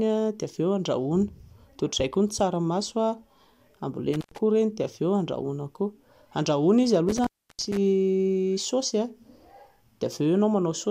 dia avy eo andrahoina, dia ohatr'izay koa ny tsaramaso, ambolena koa ireny dia avy eo andrahoina koa. Andrahoina izy aloha saosy dia avy eo ianao manao